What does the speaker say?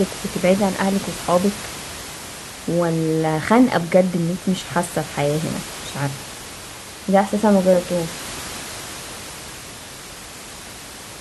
وتبعدي عن اهلك وصحابك ولا خنقة بجد ان انت مش حاسة الحياة هنا مش عارفة ده احساس انا مجربتوش